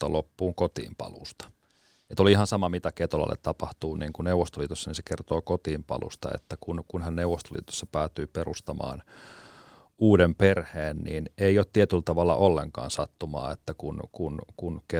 loppuun kotiinpaluusta. Et oli ihan sama, mitä Ketolalle tapahtuu niin kuin Neuvostoliitossa, niin se kertoo kotiinpalusta, että kun, kun hän Neuvostoliitossa päätyy perustamaan uuden perheen, niin ei ole tietyllä tavalla ollenkaan sattumaa, että kun, kun, kun